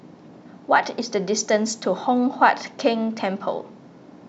what is the distance to Hock Huat Keng Temple